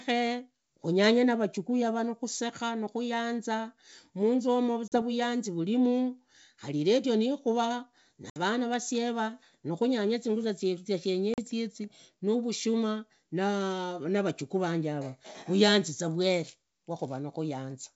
puresideriri weni akhuira vulai ta.